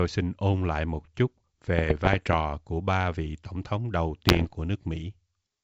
xin ôn lại một chút về vai trò của ba vị tổng thống đầu tiên của nước mỹ